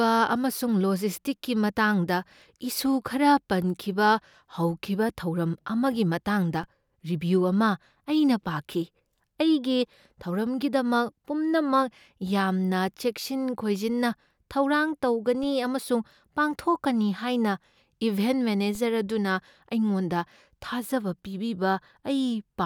ꯑꯃꯁꯨꯡ ꯂꯣꯖꯤꯁꯇꯤꯛꯁꯀꯤ ꯃꯇꯥꯡꯗ ꯏꯁꯨ ꯈꯔ ꯄꯟꯈꯤꯕ ꯍꯧꯈꯤꯕ ꯊꯧꯔꯝ ꯑꯃꯒꯤ ꯃꯇꯥꯡꯗ ꯔꯤꯚ꯭ꯌꯨ ꯑꯃ ꯑꯩꯅ ꯄꯥꯈꯤ꯫ ꯑꯩꯒꯤ ꯊꯧꯔꯝꯒꯤꯗꯃꯛ ꯄꯨꯝꯅꯃꯛ ꯌꯥꯝꯅ ꯆꯦꯛꯁꯤꯟ ꯈꯣꯏꯖꯤꯟꯅ ꯊꯧꯔꯥꯡ ꯇꯧꯒꯅꯤ ꯑꯃꯁꯨꯡ ꯄꯥꯡꯊꯣꯛꯀꯅꯤ ꯍꯥꯏꯅ ꯏꯚꯦꯟꯠ ꯃꯦꯅꯦꯖꯔ ꯑꯗꯨꯅ ꯑꯩꯉꯣꯟꯗ ꯊꯥꯖꯕ ꯄꯤꯕꯤꯕ ꯑꯩ